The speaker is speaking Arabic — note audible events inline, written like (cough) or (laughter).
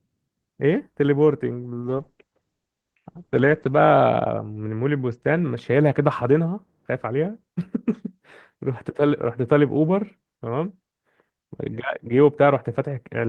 ايه تليبورتنج بالظبط طلعت بقى من مول البستان مش شايلها كده حاضنها خايف عليها (laughs) رحت طالب رحت طالب اوبر تمام جا- جيبه بتاعي رحت فاتح